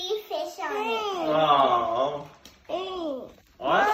fish on it. Oh. Awesome.